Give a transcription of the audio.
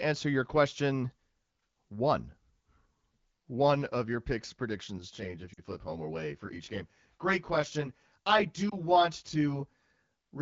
answer your question, one one of your picks predictions change if flip home or away for each game? Great question. I do want to